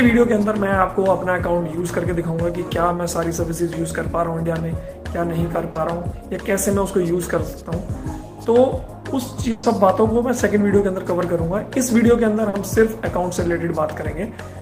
video के अंदर मैं आपको अपना अकाउंट यूज़ करके दिखाऊंगा कि क्या मैं सारी सर्विसेज यूज़ कर पा रहा हूँ इंडिया में क्या नहीं कर पा रहा हूँ या कैसे मैं उसको यूज़ कर सकता हूँ तो उस चीज सब बातों को मैं सेकेंड वीडियो के अंदर कवर करूंगा इस वीडियो के अंदर हम सिर्फ अकाउंट से रिलेटेड बात करेंगे